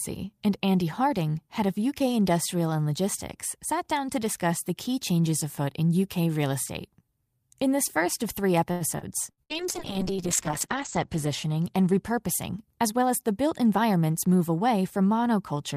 and Andy Harding, head of UK industrial and logistics, sat down to discuss the key changes afoot in UK real estate. In this first of three episodes, James and Andy discuss asset positioning and repurposing, as well as the built environment's move away from monoculture